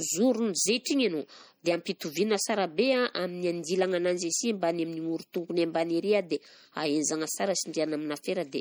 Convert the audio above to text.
zorony zaitra igny anao, dia ampitoviana sara be a amin'ny andilagna ananjy asi mban'ny amin'ny moro-tongony ambany ery a dia ahenzana sara, sindriana aminà fera dia